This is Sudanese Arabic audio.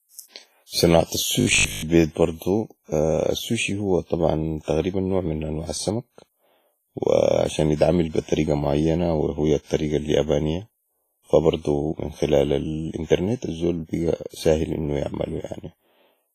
صناعة السوشي في البيت برضو السوشي هو طبعا نوع تقريباً نوع من انواع السمك وعشان يتعمل بي طريقة معينة وهي الطريقة اليابنيه ف برضو من خلال الانترنت الزول بقي ساهل انو يعملويعني